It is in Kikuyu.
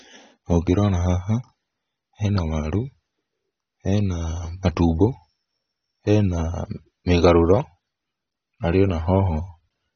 Ũngĩrora haha hena waru, hena matumbo, hena mĩgarũro, harĩ ona hoho